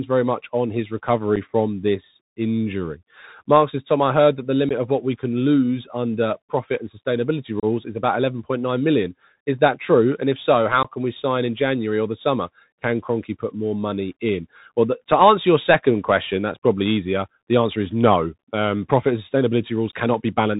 very much on his recovery from this injury. Mark says, Tom, I heard that the limit of what we can lose under profit and sustainability rules is about 11.9 million. Is that true? And if so, how can we sign in January or the summer? Can Kroenke put more money in? Well, the, to answer your second question, that's probably easier. The answer is no. Um, profit and sustainability rules cannot be balanced